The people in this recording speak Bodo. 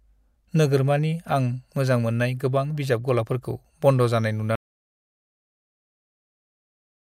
नोगोरमानि आं मोजां मोन्नाय गोबां बिजाब गलाफोरखौ बन्द जानाय नुंनानै